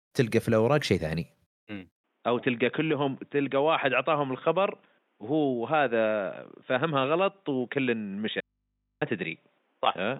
تلقى في الاوراق شيء ثاني او تلقى كلهم تلقى واحد اعطاهم الخبر وهو هذا فهمها غلط وكل مشى ما تدري صح